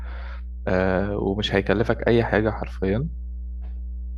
آه، ومش هيكلفك اي حاجة حرفيا